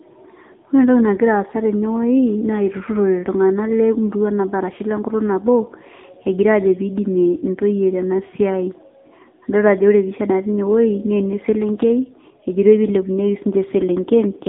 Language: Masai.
Ore entoki nagira aasa tene wueji naa eitururote iltungana lemurua aashu lenkutuk nabo egira aajo pee eidimie ntoyie tena siai, idol ajo ore empisha natii ina wueji naa ene selenkei ejeitoi pee eilepunyeki sii ninche selenken